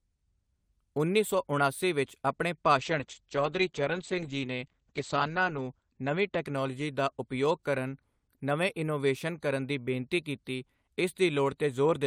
ਉੱਨੀ ਸੌ ਉਣਾਸੀ ਵਿੱਚ ਆਪਣੇ ਭਾਸ਼ਣ 'ਚ ਚੌਧਰੀ ਚਰਨ ਸਿੰਘ ਜੀ ਨੇ ਕਿਸਾਨਾਂ ਨੂੰ ਨਵੀਂ ਟੈਕਨਾਲੋਜੀ ਦਾ ਉਪਯੋਗ ਕਰਨ, ਨਵੇਂ ਇੱਨੋਵੇਸ਼ਨ ਕਰਨ ਦੀ ਬੇਨਤੀ ਕੀਤੀ, ਇਸ ਦੀ ਲੋੜ ਤੇ ਜ਼ੋਰ